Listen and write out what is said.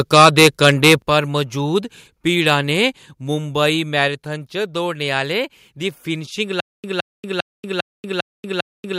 सड़का दे कंढे पर मजूद भीड़ा ने मुंबई मैराथन च दौड़ने आह्‌लें दी फिनिशिंग